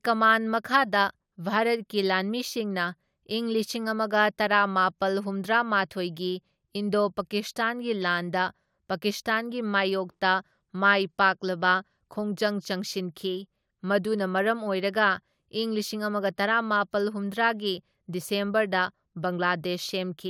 Common ꯃꯈꯥꯗ ꯚꯥꯔꯠꯀꯤ ꯂꯥꯟꯃꯤꯁꯤꯡꯅ ꯏꯪ ꯂꯤꯁꯤꯡ ꯑꯃꯒ ꯇꯔꯥꯃꯥꯄꯜ ꯍꯨꯝꯗ꯭ꯔꯥꯃꯥꯊꯣꯢꯒꯤ ꯏꯟꯗꯣ ꯄꯀꯤꯁꯇꯥꯟꯒꯤ ꯂꯥꯟꯗ ꯄꯥꯀꯤꯁꯇꯥꯟꯒꯤ ꯃꯥꯢꯌꯣꯛꯇ ꯃꯥꯏꯄꯩꯛꯂꯕ ꯈꯣꯡꯖꯪ ꯆꯪꯁꯤꯟꯈꯤ, ꯃꯗꯨꯅ ꯃꯔꯝ ꯑꯣꯏꯔꯒ ꯏꯪ ꯂꯤꯁꯤꯡ ꯑꯃꯒ ꯇꯔꯥꯃꯥꯄꯜ ꯍꯨꯝꯗ꯭ꯔꯥꯒꯤ ꯗꯤꯁꯦꯝꯕꯔꯗ ꯕꯪꯒ꯭ꯂꯥꯗꯦꯁ ꯁꯦꯝꯈꯤ꯫